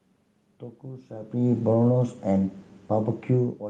Tonkatsu Spaghetti Bolognese and Barbecued